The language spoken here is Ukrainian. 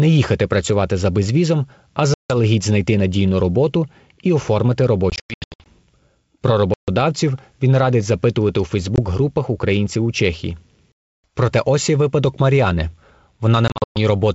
не їхати працювати за безвізом, а заздалегідь знайти надійну роботу і оформити робочу візу. Про роботодавців він радить запитувати у Фейсбук-групах українців у Чехії. Проте ось і випадок Маріани. Вона не мала ні роботи,